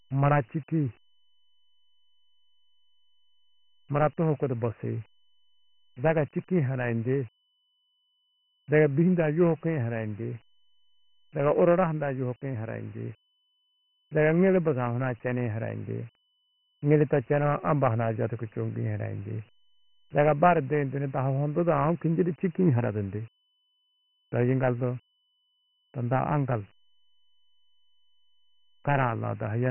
mura čîki, mura tuhukudu bosi, zaga čîkiĩ hanayindi, zaga bî hundã yuhukĩ hanayindi, zaga orora hundã yuhukĩ hanayindi, zaga ŋili busahu hunã čenĩ hanayindi, ŋili to čenoo amba hunã yodurku čoŋgĩ hanayindi, zaga bar duyindu ni dahu hundu du aũ kinjidi čîkiĩ hanadindi, to yiŋgaldu tunda aŋgal karaa-ã lau dahu